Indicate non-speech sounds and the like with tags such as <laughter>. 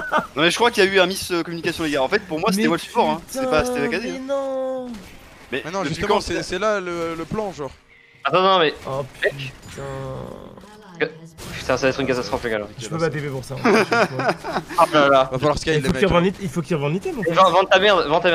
mais je crois qu'il y a eu un miss communication les gars. En fait, pour moi, c'était le support, hein. C'était pas c'était Mais non Mais, non, justement, c'est là le, plan, genre. Attends, non, mais. Oh putain. Putain, ça va être une catastrophe, les gars. Je peux pas pour ça. <laughs> Ah là là. Va falloir hein. Il faut qu'il revende il- faut qu'il revende l'item, Vends ta merde, vends ta